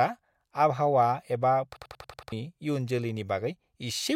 आबहावा एबा समनि इयुन जोलैनि बागै एसेबो